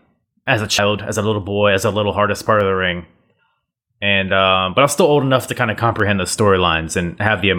as a child, as a little boy, as a little hardest part of the ring and um, but I was still old enough to kind of comprehend the storylines and have the